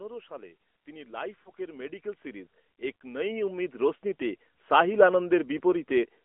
পনেরো সালে, তিনি ‘লাইফ ওকে’র মেডিক্যাল সিরিজ ‘এক নয়ি উম্মীদ রোশনি’তে সাহিল আনন্দের বিপরীতে